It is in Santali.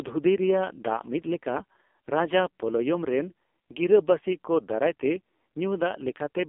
ᱦᱩᱫᱽᱦᱩᱫᱤ ᱨᱮᱭᱟᱜ ᱫᱟᱜ ᱢᱤᱫᱞᱮᱠᱟ ᱨᱟᱡᱟ ᱯᱟᱞᱚᱭᱚᱢ ᱨᱮᱱ ᱜᱤᱨᱟᱹᱵᱟᱹᱥᱤ ᱠᱚ ᱫᱟᱨᱟᱭ ᱛᱮ ᱧᱩ ᱫᱟᱜ ᱞᱮᱠᱟᱛᱮ